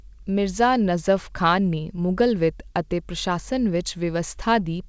ਮਿਰਜ਼ਾ ਨਜ਼ਫ਼ ਖ਼ਾਨ ਨੇ ਮੁਗ਼ਲ ਵਿੱਤ ਅਤੇ ਪ੍ਰਸ਼ਾਸਨ ਵਿੱਚ ਵਿਵਸਥਾ ਦੀ